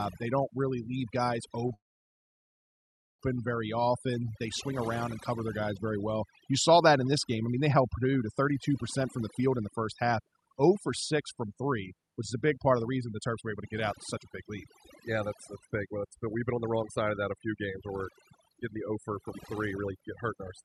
they don't really leave guys open very often. They swing around and cover their guys very well. You saw that in this game. I mean, they held Purdue to 32% from the field in the first half, 0 for 6 from three, which is a big part of the reason the Terps were able to get out such a big lead. Yeah, that's that's big. Well, that's but we've been on the wrong side of that a few games where we're getting the over from three really get hurting our